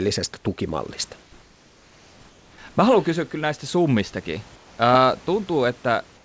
tukimallista. Mä haluan kysyä kyllä näistä summistakin. tuntuu, että